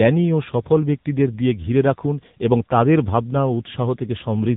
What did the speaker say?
জ্ঞানী ও সফল ব্যক্তিদের দিয়ে ঘিরে রাখুন এবং তাদের ভাবনা ও উৎসাহ থেকে সমৃদ্ধ